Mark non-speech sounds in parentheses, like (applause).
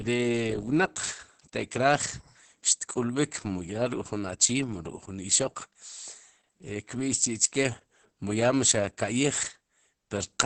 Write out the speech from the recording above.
Ri wnaq te'kraaj xtk'ulb'ik mu ya ruk'jun achii mu ruk'jun ixoq, e (hesitation) kb'i'x chi'chke'mu ya mxaka'yij per